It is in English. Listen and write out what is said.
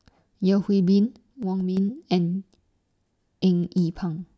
Yeo Hwee Bin Wong Ming and Eng Yee Peng